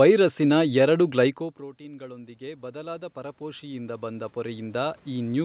ವೈರಸ್ಸಿನ ಎರಡು ಗ್ಲೈಕೊಪ್ರೋಟೀನ್ಗಳೊಂದಿಗೆ ಬದಲಾದ ಪರಪೋಷಿಯಿಂದ ಬಂದ ಪೊರೆಯಿಂದ ಈ